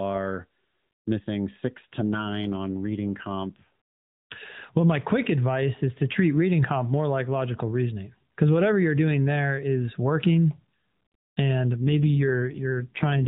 missing six to nine on reading comp. Well, my quick advice is to treat reading comp more like logical reasoning because whatever you're doing there is working and maybe you're you're trying